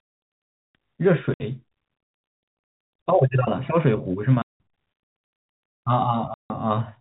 热水。哦，我知道了，烧水壶是吗？啊啊啊！